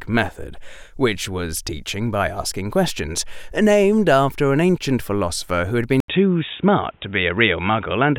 method, which was teaching by asking questions, named after an ancient philosopher who had been too smart to be a real muggle and